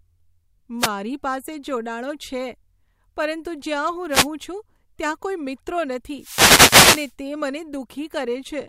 મારી પાસે જોડાણો છે પરંતુ જ્યાં હું રહું છું ત્યાં કોઈ મિત્રો નથી અને તે મને દુઃખી કરે છે.